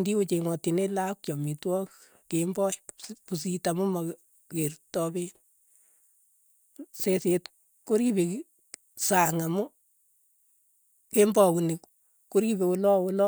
kochengatchini lakok chii amitwogik kemboi pusit amu makeertoi peet, seset koripei sang amu kembout ni koripe ola- ola-